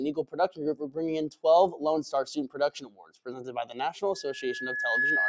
and Eagle Production Group for bringing in 12 Lone Star Student Production Awards presented by the National Association of Television Arts